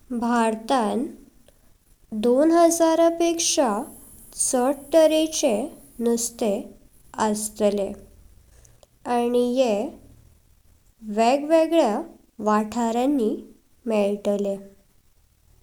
भारतांत दोन हजारां पेक्षा जास्त तारेय्चे नुसते अस्तले आनी येह वेगवेगळ्या वातांरणी मेतले।